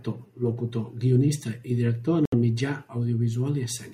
actor, locutor, guionista i director en el mitjà audiovisual i escènic.